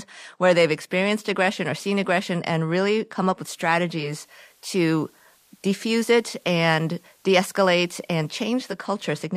where they've experienced aggression or seen aggression and really come up with strategies to defuse it and de escalate and change the culture